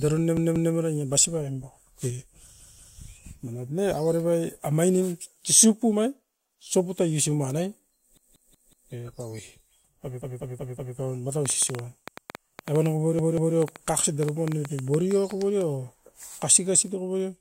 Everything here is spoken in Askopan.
dero nuapat